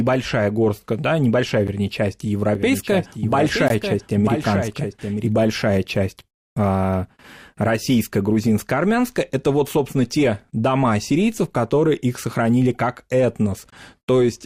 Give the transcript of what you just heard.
небольшая горстка, да, небольшая, вернее, часть европейская, большая часть американская и большая часть э, российская, грузинская, армянская, это вот, собственно, те дома сирийцев, которые их сохранили как этнос. То есть,